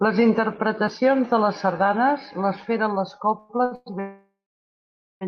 Les interpretacions de les sardanes les feren les cobles